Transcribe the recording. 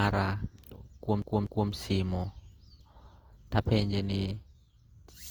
mara kuom simo, tapenje ni